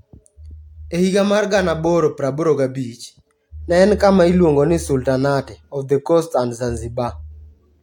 E higa mar 1885, ne en kama iluongo ni Sultanate of the Coast and Zanzibar.